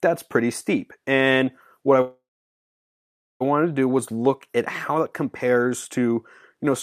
that's pretty steep. And what I wanted to do was look at how it compares to, you know,